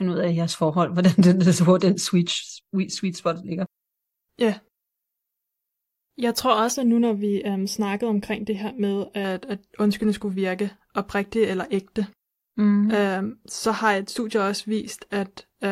finde ud af i jeres forhold, hvordan den, hvor den sweet, sweet, sweet spot ligger. Ja. Jeg tror også, at nu når vi øhm, snakkede omkring det her med, at, at undskyldning skulle virke oprigtigt eller ægte, mm. øhm, så har et studie også vist, at